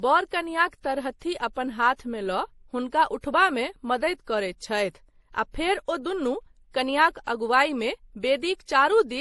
बर कनियाँक तरहत्थी अपन हाथमे लऽ हुनका उठबामे मदति करैत छथि आ फेर ओ दुनू कनियाँक अगुवाईमे वेदीक चारु